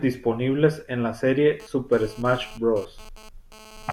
disponibles en la serie "Super Smash Bros.